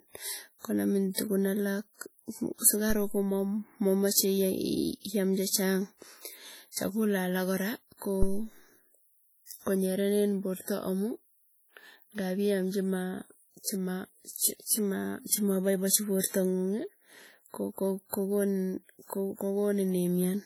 konamin tugun alak, sukaruk komomache, mamache iai iam chechang, chakula alak kora koo konyerenen porta amuu, ngapiam chimapaipachi portang'unii kokonin imian,